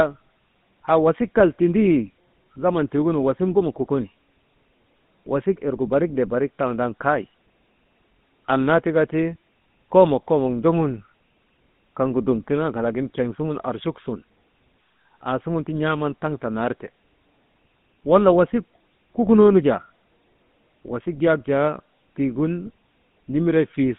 haa wasik kal tindii zaman tiigunun wasik ŋuma kukoni, wasik irgu barik le barik tandan kay, annaa tika ti koomok, koomok ndoŋun kaŋgu dum kilŋak kalagin triŋ suŋun, aasuŋun ti n̰aaman kanar te, wala wasik kukunoonu jaa, wasik yak jaa tiigin nimiree